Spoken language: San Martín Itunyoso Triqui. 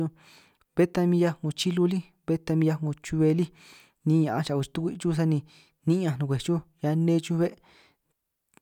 xuj bé ta min 'hiaj 'ngo chilu lí bé ta min 'hiaj 'ngo chube lí, ni'in ña'anj cha nkwej tukwi' xuj sani tukwi' ni'ñanj nukwej xuj hia nne xuj be'.